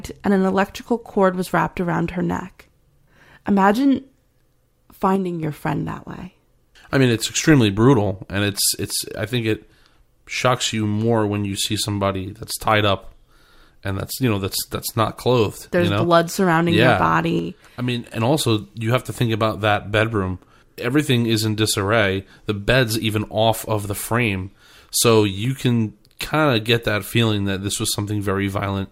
and an electrical cord was wrapped around her neck. Imagine finding your friend that way. I mean, it's extremely brutal, and it's it's. I think it shocks you more when you see somebody that's tied up, and that's you know that's that's not clothed. There's you know? blood surrounding yeah. body. I mean, and also you have to think about that bedroom. Everything is in disarray. The bed's even off of the frame, so you can kind of get that feeling that this was something very violent.